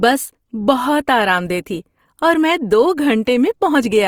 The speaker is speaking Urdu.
بس بہت آرام دہ تھی اور میں دو گھنٹے میں پہنچ گیا۔